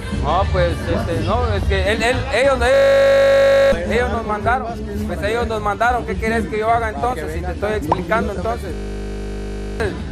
No, pues este, no, es que él, él, ellos, ellos ellos nos mandaron, pues ellos nos mandaron, ¿qué quieres que yo haga entonces? Si te estoy explicando entonces.